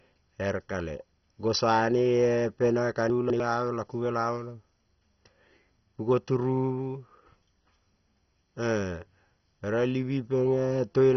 Ere kale gosua ne-e penai ka-ne ulo ave laku le la ave lo, puago turuvu ere livi peng-e tuena